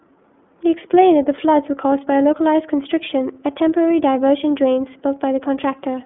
he explained that the floods were caused by a localised constriction at temporary diversion drains built by the contractor